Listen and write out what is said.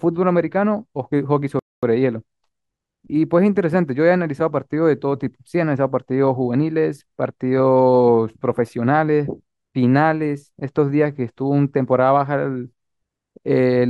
fútbol americano o hockey hockey sobre hielo. Y pues es interesante, yo he analizado partidos de todo tipo, sí, he analizado partidos juveniles, partidos profesionales, finales, estos días que estuvo una temporada baja el, eh, el